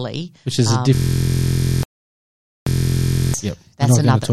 Which is um, a different is. Yep. That's We're not another.